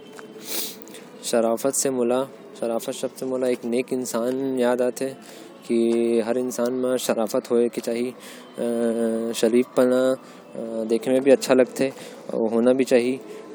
शराफत से मोला एक नेक इंसान के याद आथे। काबर की एक नेक इंसान देखे में भी अच्छा लगेल। और ओकर इज्जत भी होथे।